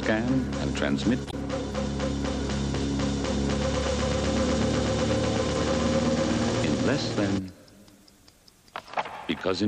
scan and transmit in less than... Because in